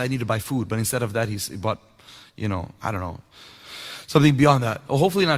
I need to buy food. But instead of that, he's, he bought, you know, I don't know, something beyond that. Or oh, hopefully not